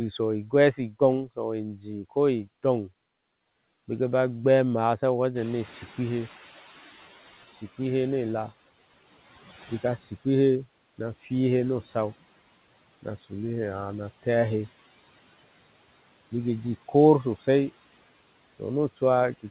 showe egwe shi goŋ shoiwe ne injii ko odoŋ baka a baa a gbee amaá a sha wejen na shukpihe ni ela n hwihe ni osaui na shulhe eaá ni a tehe biki ji kor sosai toh ni ocuhe ke